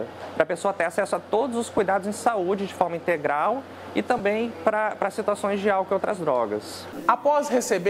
para a pessoa ter acesso a todos os cuidados em saúde de forma integral e também para situações de álcool e outras drogas. Após receber